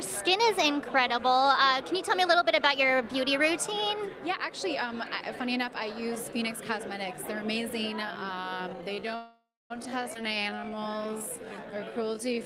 skin is incredible. Uh, can you tell me a little bit about your beauty routine? Yeah, actually, um, funny enough, I use Phoenix Cosmetics. They're amazing. Um, they don't test on animals. They're cruelty-free,